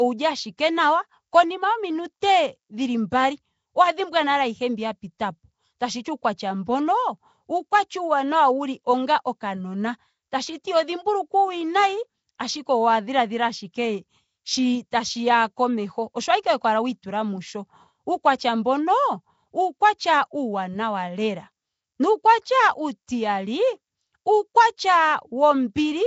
ouli ashike nawa. konima yominute dhili mbali owa dhimbwa nale ayihe mbi ya pita po. Tashiti uukwatya mbono uukwatya uuwanawa wuli onga okanona. Tashiti iho dhimbulukwa uuwinayi. ashike owa dhiladhila ashike shi tashiya komeho. osho ashike ho kala wiitula musho. Uukwatya mbono uukwatya uuwanawa lela. Nuukwatya uutiyali. uukwatya wombili